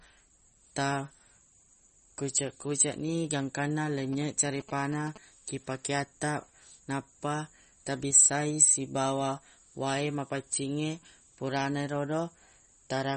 ta kuceq-kuceq ni gangkanna lenynye carepa na ki pakeang taq nappa tabissai sibawa wae mapaccingnge purana erodo